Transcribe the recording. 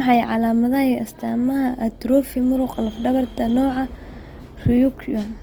maxay calaamadaha iyo astaamaha atrophy muruqa laf dhabarta nooca Ryukyuan?